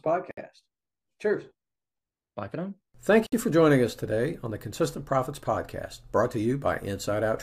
Podcast. Cheers. Bye for now. Thank you for joining us today on the Consistent Profits Podcast, brought to you by Inside Out